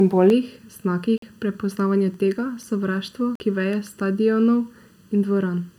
simbolih, znakih, prepoznavanju tega , sovraštvo, ki veje s stadionov in dvoran...